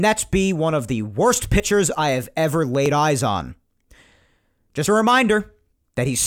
that's be one of the worst pitchers I have ever laid eyes on. Just a reminder that he's